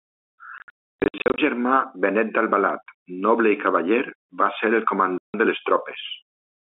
El seu germà Benet d'Albalat, noble i cavaller, va ser el comandant de les tropes.